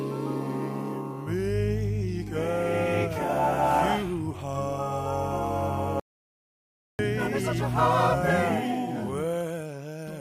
maker, you heartbreaker.